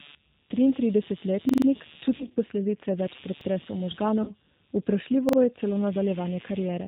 Triintridesetletnik čuti posledice več pretresov možganov, vprašljivo je celo nadaljevanje kariere.